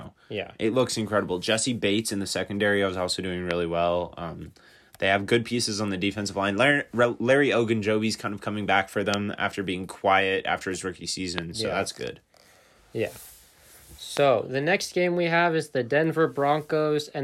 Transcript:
Yeah, it looks incredible. Jessie Bates in the secondary was also doing really well. Um, they have good pieces on the defensive line. Larry, Larry Ogunjobi's kind of coming back for them after being quiet after his rookie season, so yeah. that's good. Yeah. So the next game we have is the Denver Broncos and